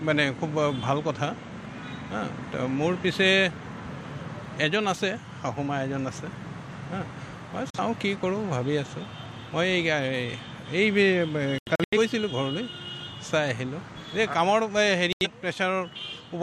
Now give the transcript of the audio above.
মানে খুব ভাল কথা মোৰ পিছে এজন আছে শাহুমা এজন আছে মই চাওঁ কি কৰোঁ ভাবি আছোঁ মই এই কালি গৈছিলোঁ ঘৰলৈ চাই আহিলোঁ এই কামৰ হেৰিয়াত প্ৰেছাৰৰ